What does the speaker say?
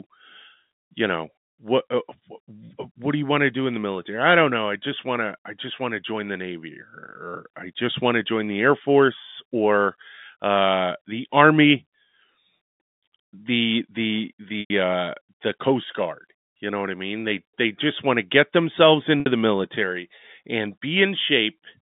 you know, what uh, what do you want to do in the military? I don't know. I just want to I just want to join the navy or, or I just want to join the air force or uh the army the the the uh the coast guard you know what i mean they they just want to get themselves into the military and be in shape